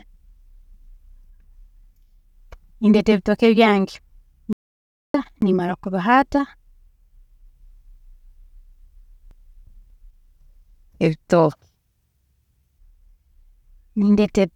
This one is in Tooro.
Nindeeta ebikooke byange nimara kubihaata ebitooke, nindeeta